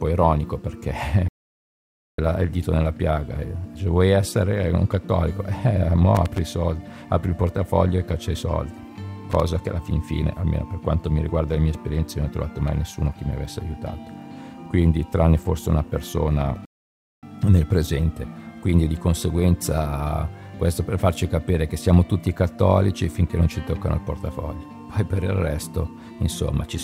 po' ironico perché la, il dito nella piaga. Se vuoi essere un cattolico, eh, mo apri, soldi, apri il portafoglio e caccia i soldi. Cosa che alla fin fine, almeno per quanto mi riguarda le mie esperienze, non ho trovato mai nessuno che mi avesse aiutato. Quindi, tranne forse una persona nel presente. Quindi di conseguenza questo per farci capire che siamo tutti cattolici finché non ci toccano il portafoglio. Poi per il resto Insomma, ci